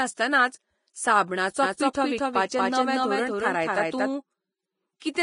करिनासतनाच साबणाचो पिठो विकपाचें नवें धोरण थारायता तूं? कितें